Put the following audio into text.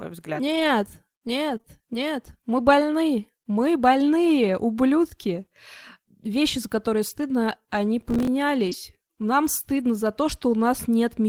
взгляд. Нет, нет, нет, мы больны, мы больные, ублюдки. Вещи, за которые стыдно, они поменялись. Нам стыдно за то, что у нас нет